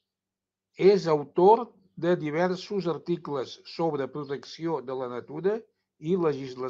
És autor de diversos articles sobre protecció de la natura i legislació